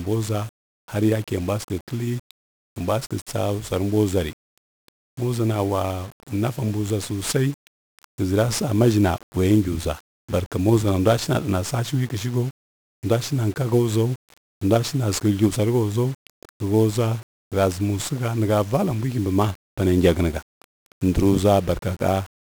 mbw ʒwa har yako mbwa səghə kəlləi nə mbwa səghə tsa swe rə mbwa ʒwa rə mo ʒwa na wa napa mbw ʒwa sosai həʒərə sa ma ʒhi na wa ya ngi ʒira barka mo ʒwa na ndwa shi na ɗa na swashəwi kashi hawo ndwa shi na nko ha ʒwao ndwa shi na səghə thləghə swa rə ho rwao hə ʒwa ha ʒəni swə ha nə ha vəlla mbwə kimbi ma pa nə ngya hənaha ndəru ʒwa barka ha